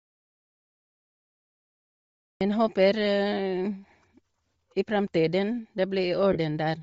Men håper i fremtiden det blir orden der.